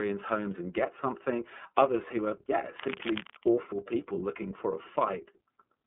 Koreans' homes and get something, others who were yeah, simply awful people looking for a fight.